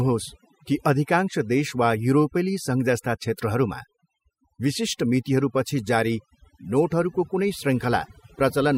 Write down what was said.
हुनुहोस् कि अधिकांश देश वा युरोपेली सङ्घ जस्ता क्षेत्रहरूमा, विशिष्ट मितिहरूपछि जारी नोटहरूको कुनै शृङ्खला प्रचलनमा